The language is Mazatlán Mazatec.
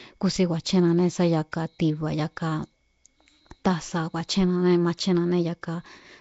kúsín ku̱a̱chjénnanée̱ sá yaka ti̱ba̱ sa yaka tasa̱ ku̱a̱chjennanée̱, machjénnanée̱ yaka